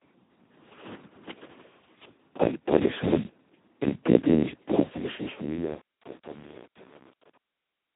Al parecer, el propio obispo ofreció su vida a cambio de salvar la ciudad.